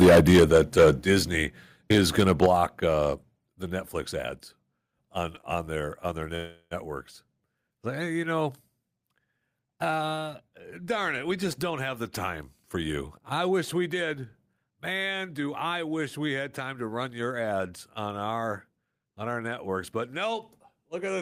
the idea that uh, Disney is going to block uh, the Netflix ads on on their on their networks. Like, hey, you know, uh, darn it, we just don't have the time for you. I wish we did, man. Do I wish we had time to run your ads on our on our networks? But nope, Look at the